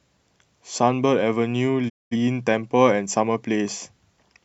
Sunbird Avenue Lei Yin Temple and Summer Place